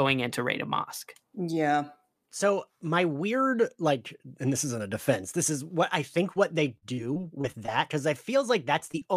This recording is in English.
going into raid a mosque yeah so my weird like and this isn't a defense. This is what I think what they do with that cuz it feels like that's the